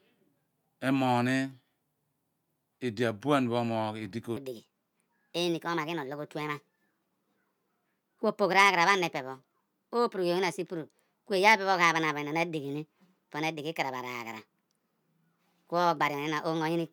emogh ni idi abuan pho emogh idikodighi ini ko magh ina oloogh otuema kuo poogh kaghara pho ana ipe pho kou opuru yough ina sipuru ku iyaar pho epe pho ogha pa naan bo ina na adighi ni pho na adighi ikaraph aragha ra kuo ongo yina